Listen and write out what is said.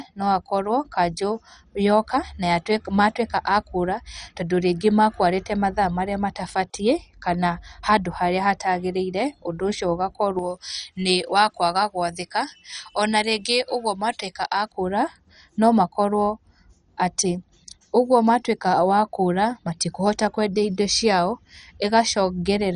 no hakorwo kanjũ yoka na matuĩka a kũũra, tondũ rĩngĩ mekwarĩte mathaa marĩa matabatiĩ kana handũ harĩa hatagĩrĩire. Ũndũ ũcio ũgakorwo nĩ wa kwaga gwathĩka. Ona rĩngĩ ũguo matuĩka a kũũra no makorwo, atĩ ũguo matuĩka a kũũra, matikũhota kwendia indo ciao, ĩgacongĩrĩra,